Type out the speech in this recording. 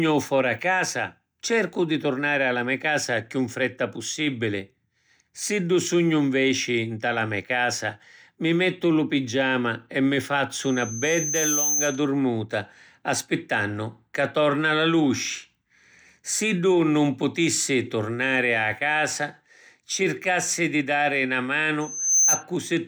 fora casa, cercu di turnari a la me casa chiù in fretta pussibili. Siddu sugnu nveci nta la me casa, mi mettu lu pigiama e mi fazzu na bedda e longa durmuta aspittannu ca torna la luci. Siddu nun putissi turnari a casa, circassi di dari na manu a cu si